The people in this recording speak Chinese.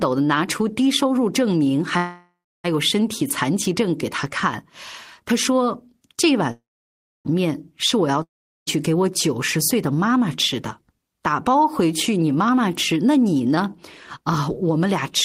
抖的拿出低收入证明还有身体残疾证给他看，他说。这碗面是我要去给我九十岁的妈妈吃的，打包回去你妈妈吃，那你呢？啊，我们俩吃